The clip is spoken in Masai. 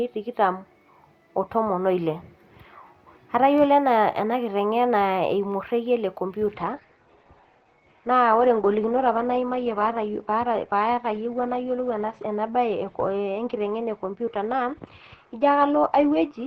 oo tomon oile atayiolo ena kitengena eyimu orekie lee nkoitoi ee kompita naa ore golikinot apa nayimayie pee etayiwua enkiteng'ena ee kompita naa ijio ake alo aiwueji